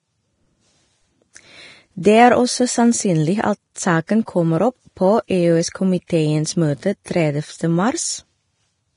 Det er også sannsynlig at saken kommer opp på EØS-komiteens møte 30. mars.